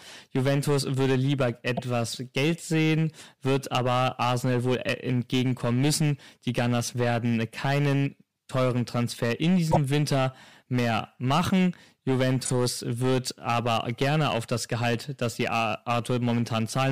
Juventus würde lieber etwas Geld sehen, wird aber Arsenal wohl äh, entgegenkommen müssen. Die Gunners werden keinen teuren Transfer in diesem Winter mehr machen. Juventus wird aber gerne auf das Gehalt, das die Arthur momentan zahlen